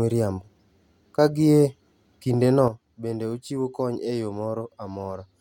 miriambo, ka gie kindeno bende ochiwo kony e yo moro amora,